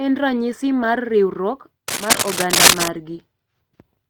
en ranyisi mar riwruok mar oganda margi